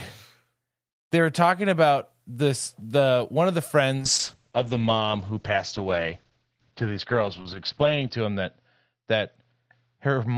they were talking about this the one of the friends of the mom who passed away to these girls was explaining to him that that her